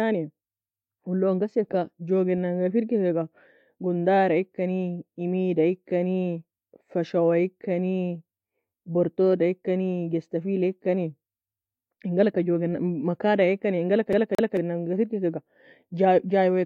uu lon ghaseka jogin'nanga firgikoga, gundar ikeni emida ikeni, feshawa ikani, bortoda ikani, Jestafiel ikeni, ingalagka Jogina'nga makada ikeni, ingalagka Jogina'nga firgikaga, jaw jaweaka